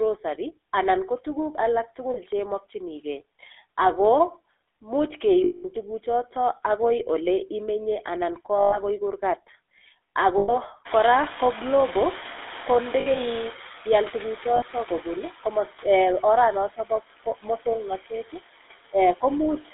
grocery anan ko tuguk alak tugul chemokchinigei ako much keibun tuguchoto agoi ole imenye anan ko akoi kurgat ako kora ko glovo ko ndikeial tuguchoto kobun oranoto bo mosong'natet komuch